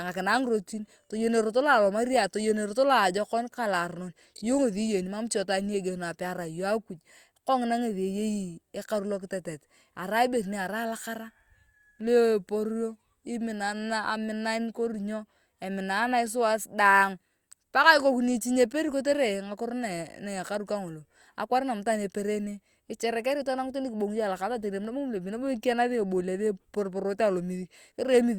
tangakinae bgirotia toyen erot lo atomari ayong toyen erot loajokon ka loaronon iyongi ngethi iyeni mam ichee tuan ni egeno ayong perai iyong akuj kongina ngethi iyei ekaru lokitet arai ibere nirea alakara ni epurio aminan eminanae sua daang paka ikoku niichi nyeperi kotere ngakiro na ekaru kangolo akwaar ngina emam itwaan epereno isherekeari itwaan daang teni kibongu yong alokanitha toriam nabo ngipulepi eboliathi eporoporote alo misik